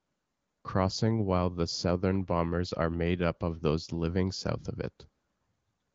Crossing while the Southern Bombers are made up of those living South of it.